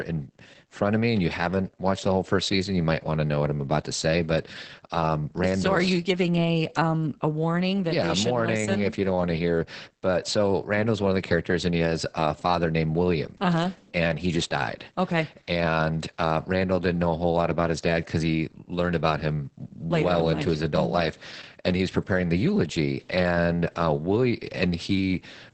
in front of me and you haven't watched the whole first season, you might want to know what I'm about to say. But um, Randall. So, are you giving a um, a warning that yeah, they warning listen? if you don't want to hear? But so Randall's one of the characters, and he has a father named William, uh-huh. and he just died. Okay. And uh, Randall didn't know a whole lot about his dad because he learned about him Later well in into life. his adult mm-hmm. life and he's preparing the eulogy and uh, William, and he